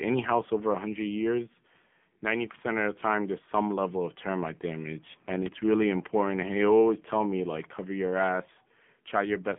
any house over hundred years, ninety percent of the time there's some level of termite damage, and it's really important. And he always tell me like cover your ass, try your best